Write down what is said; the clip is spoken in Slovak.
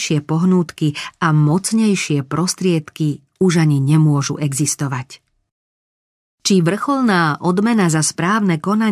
pohnútky a mocnejšie prostriedky už ani nemôžu existovať. Či vrcholná odmena za správne